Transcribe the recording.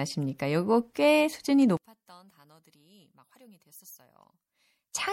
기억나십니까? 이거 꽤 수준이 높았던 단어들이 막 활용이 됐었어요.